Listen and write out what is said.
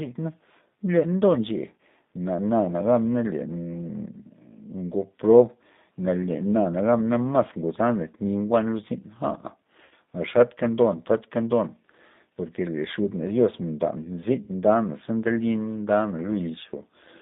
mbrid na len do nche na- na na gabna len ngok prob na le na gabna mas ngozana mi' njwa'n lo zyn aa xat ka ndon tata ndon por ke le xudna dios ndan zin ndan naze lin ndan lo izyo